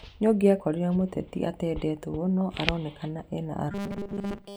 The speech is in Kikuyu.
Nĩũngĩakorire mũteti atendetwo no aronekana ena arũmĩrĩri aingi